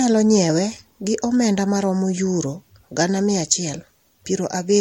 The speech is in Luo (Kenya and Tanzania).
nyiewe gi omenda mromo yuro gana mia achiel piero abiriyo